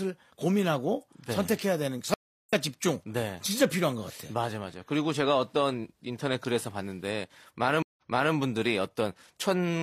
고민하고 네. 선택해야 되는 선택과 집중. 네. 진짜 필요한 것 같아요. 맞아, 맞아. 그리고 제가 어떤 인터넷 글에서 봤는데 많은 분들이 어떤 천